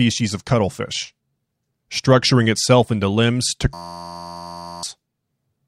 species of cuttlefish structuring itself into limbs to